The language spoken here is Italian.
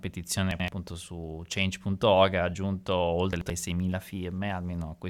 petizione appunto su change.org ha raggiunto oltre le 6.000 firme, almeno a